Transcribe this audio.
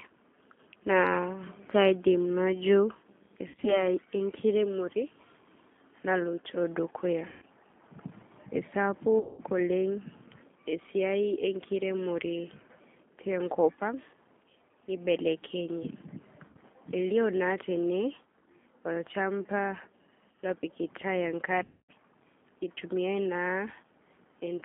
naa kaidim najo esiai enkiremore naloito dukuya. Sapuk oleng' esiai enkiremore tenkopang' neibelekenye. Elio naa tene olchamba lopikitai enkare eitumiai naa